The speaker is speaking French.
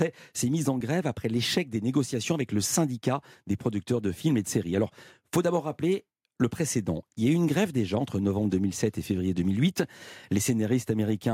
s'est mis en grève après l'échec des négociations avec le syndicat des producteurs de films et de séries. Alors, faut d'abord rappeler le précédent. Il y a eu une grève déjà entre novembre 2007 et février 2008. Les scénaristes américains